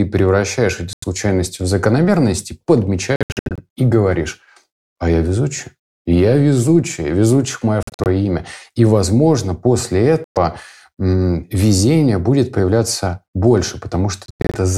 превращаешь эти случайности в закономерности, подмечаешь и, и говоришь, а я везучий, я везучий, везучих мое второе имя. И, возможно, после этого везение будет появляться больше, потому что ты это